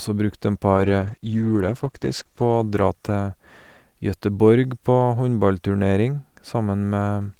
også brukte en par juler faktisk, på å dra til Göteborg på håndballturnering sammen med